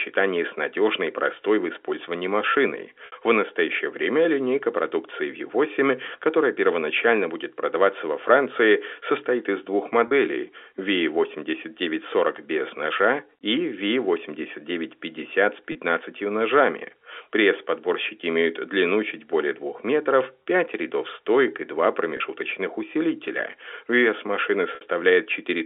сочетании с надежной и простой в использовании машиной. В настоящее время линейка продукции V8, которая первоначально будет продаваться во Франции, состоит из двух моделей V8940 без ножа и V8950 50 с 15 ножами. Пресс-подборщики имеют длину чуть более 2 метров, 5 рядов стоек и 2 промежуточных усилителя. Вес машины составляет